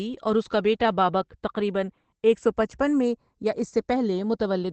اوراس کا بیٹا بابک تقریبًا ایک سو پچپن میں یا اس سے پہلے متولد